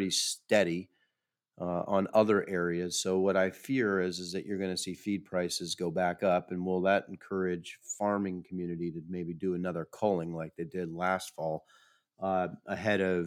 steady uh, on other areas. So what I fear is is that you're going to see feed prices go back up, and will that encourage farming community to maybe do another culling like they did last fall? Uh, ahead of